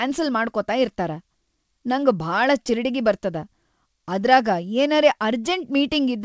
cancel ಮಾಡ್ಕೊತ ಇರ್ತಾರ, ನಂಗ ಭಾಳ ಚಿರಡಿಗಿ ಬರ್ತದ, ಅದ್ರಾಗ ಏನರೇ ಅರ್ಜೆಂಟ್‌ ಮೀಟಿಂಗ್‌